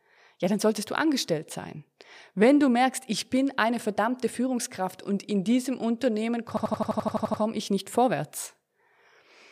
ja, dann solltest du angestellt sein. Wenn du merkst, ich bin eine verdammte Führungskraft und in diesem Unternehmen komme ich nicht vorwärts,